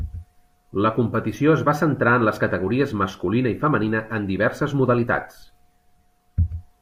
La competició es va centrar en les categories masculina i femenina en diverses modalitats.